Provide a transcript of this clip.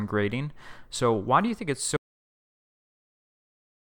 grading. So, why do you think it's so